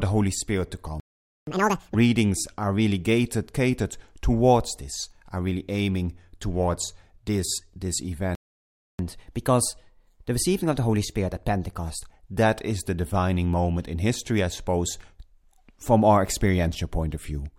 the Holy Spirit to come. And all the readings are really gated, catered towards this, are really aiming towards this, this event. Because the receiving of the Holy Spirit at Pentecost that is the defining moment in history, I suppose, from our experiential point of view.